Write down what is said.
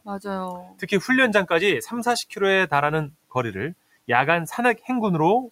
맞아요. 특히 훈련장까지 3, 40km에 달하는 거리를 야간 산악 행군으로